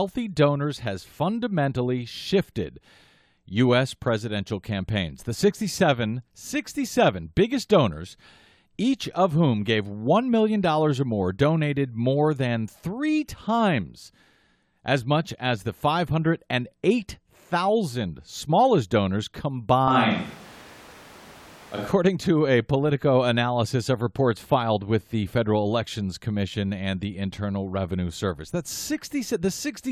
wealthy donors has fundamentally shifted U.S. presidential campaigns. The 67, 67 biggest donors, each of whom gave $1 million or more, donated more than three times as much as the 508,000 smallest donors combined. According to a Politico analysis of reports filed with the Federal Elections Commission and the Internal Revenue Service, that's 60, the 67